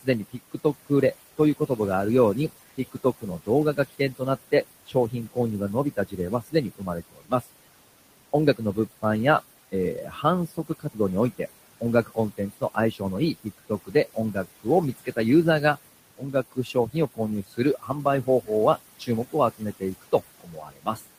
でに TikTok 売れという言葉があるように TikTok の動画が起点となって商品購入が伸びた事例はすでに生まれております音楽の物販や、えー、反則活動において音楽コンテンツの相性のいい TikTok で音楽を見つけたユーザーが音楽商品を購入する販売方法は注目を集めていくと思われます。